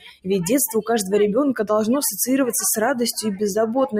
Ведь детство у каждого ребенка должно ассоциироваться с радостью и беззаботностью.